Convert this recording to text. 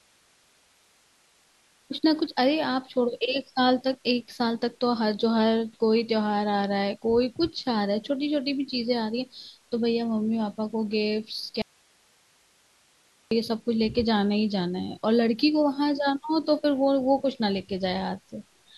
कुछ ना कुछ अरे आप छोड़ो एक साल तक एक साल तक तो हर जो हर कोई त्योहार आ रहा है कोई कुछ आ रहा है छोटी छोटी भी चीजें आ रही है तो भैया मम्मी पापा को गिफ्ट्स ये सब कुछ लेके जाना ही जाना है और लड़की को वहां जाना हो तो फिर वो वो कुछ ना लेके जाए हाथ से